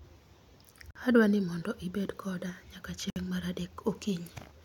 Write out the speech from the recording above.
Adwaro ni mondo ibed koda nyaka chieng' mar adek okinyi